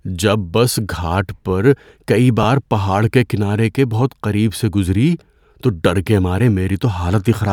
جب بس گھاٹ پر کئی بار پہاڑ کے کنارے کے بہت قریب سے گزری تو ڈر کے مارے میری تو حالت خراب